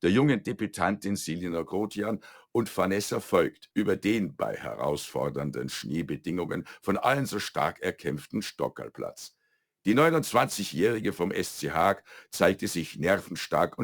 der jungen Deputantin Selina Grotian und Vanessa Folgt über den bei herausfordernden Schneebedingungen von allen so stark erkämpften Stockerplatz. Die 29-Jährige vom SC Haag zeigte sich nervenstark